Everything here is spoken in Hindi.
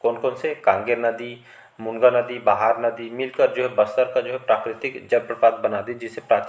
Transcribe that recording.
कौन कौन से कांगेर नदी मुनगा नदी बहार नदी मिलकर जो है बस्तर का जो है प्राकृतिक जलप्रपात बना दी जिसे प्राचीन